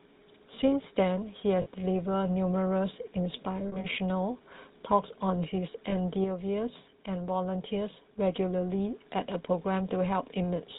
since then he has delivered numerous inspirational talks on his endeavours and volunteers regularly at a programme to help inmates